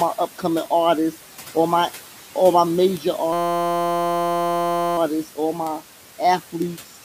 my upcoming artists, all my all my major artists, all my athletes,